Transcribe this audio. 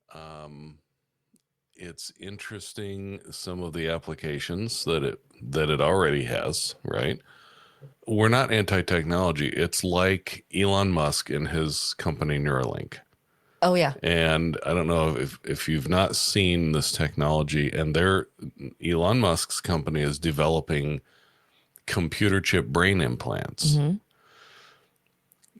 Um, it's interesting some of the applications that it that it already has. Right, we're not anti technology. It's like Elon Musk and his company Neuralink. Oh yeah. And I don't know if if you've not seen this technology and their Elon Musk's company is developing computer chip brain implants. Mm-hmm.